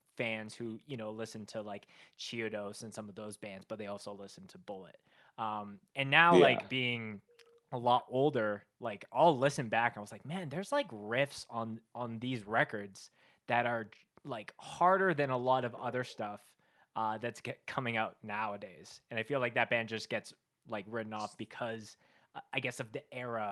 fans who you know listened to like Chiodos and some of those bands, but they also listened to Bullet. Um, and now yeah. like being a lot older, like I'll listen back and I was like, man, there's like riffs on on these records that are like harder than a lot of other stuff uh, that's get, coming out nowadays. And I feel like that band just gets like written off because uh, I guess of the era